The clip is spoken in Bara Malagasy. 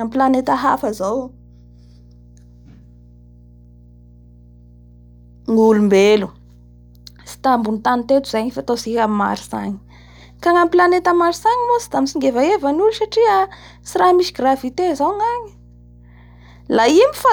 planete hafa zao ireto mpananmory da lafa tengy reo ka nisy rano kay ny amin'ny planete io igny misy biby avao koa la mitovitovy